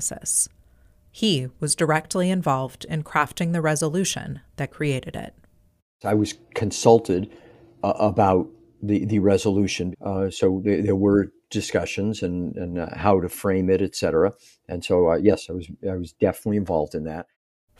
genesis. He was directly involved in crafting the resolution that created it. I was consulted uh, about the the resolution. Uh, so th- there were discussions and and uh, how to frame it, etc. And so uh, yes, I was I was definitely involved in that.